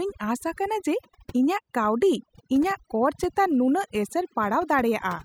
ᱵᱟᱹᱧ ᱟᱥ ᱟᱠᱟᱱᱟ ᱡᱮ ᱤᱧᱟᱹᱜ ᱠᱟᱹᱣᱰᱤ ᱤᱧᱟᱜ ᱠᱚᱨ ᱪᱮᱛᱟᱱ ᱱᱩᱱᱟᱹᱜ ᱮᱥᱮᱨ ᱯᱟᱲᱟᱣ ᱫᱟᱲᱮᱭᱟᱜᱼᱟ